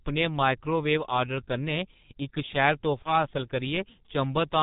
अपने microwave order कन्नै इक शैल तोह्फा हासल करियै चंभत